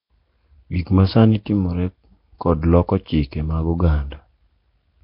Gik ma sani timore kod loko chike mag oganda